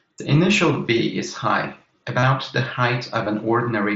The initial B is high, about the height of an ordinary